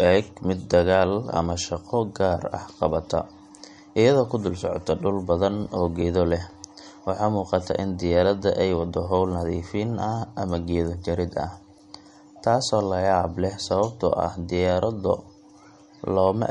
eg mid dagaal ama shaqo gaar ah qabata, iyadoo ku dul socota dhul badan oo geedo leh. Waxaa muuqata in diyaaradda ay wado hawl nadiifin ah ama geedo jarid ah, taasoo la yaab leh sababtoo ah diyaarado looma